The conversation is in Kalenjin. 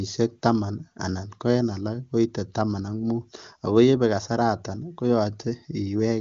kenyishek taman anan ko en alak koite taman ak muut, akoo yebeek kasaroton koyoche iwekee